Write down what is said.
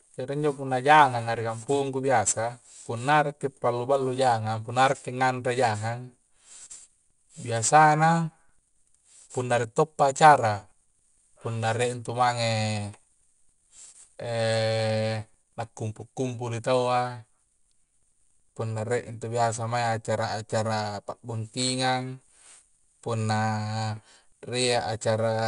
Tere' injo punna jangang'a ri kampongku biasa punna are'ki pallu-pallu jangang' punna ngare'ki nganre jangang' biasana, punna rie' to'pa acara punna rie' intu mange a' kumpul-kampulu i' tawwa' punna rie' itu biasa mae acara-acara' pa'buntingang' punna rie' acara